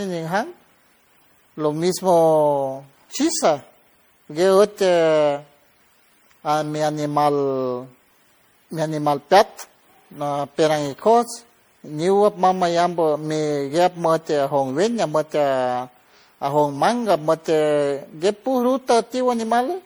niñinja lo mismo chiza gue yete ame animal mi animal peat nan pera ikots niuwa mama yambo mia guea mot matia ajon meanga amotie guet puru te tigua animale